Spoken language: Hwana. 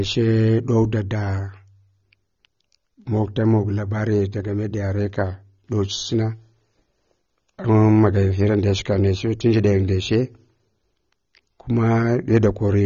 neche ɗowda da da mog ta mog labari, fa gamai da yarenka ɗotsichma, un magayin hira ndech ka neche tandziɗayin nde che, kuma yada kori